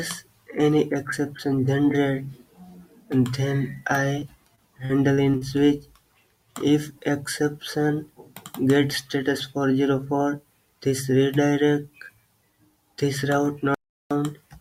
case any exception generated then I handle in switch if exception get status for 04 this redirect, this route not found,